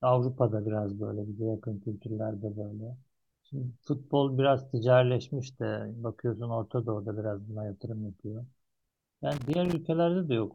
Avrupa'da biraz böyle, bize yakın kültürlerde böyle. Şimdi futbol biraz ticarileşmiş de bakıyorsun Orta Doğu'da biraz buna yatırım yapıyor. Yani diğer ülkelerde de yok.